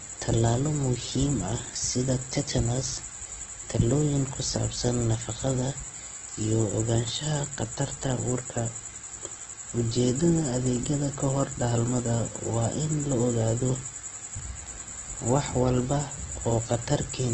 talaallo muhiim ah sida tetanus, talooyin ku saabsan nafaqada, iyo ogaanshaha khatarta uurka. Ujeedada adeegyada kahor dhalmada waa in la ogaado wax walba oo khatar keeni